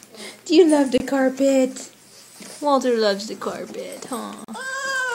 Do you love the carpet? Walter loves the carpet, huh?